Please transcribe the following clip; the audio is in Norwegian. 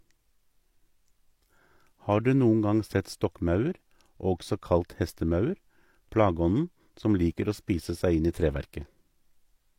Har du noen gang sett stokkmaur, også kalt hestemaur, plageånden som liker å spise seg inn i treverket?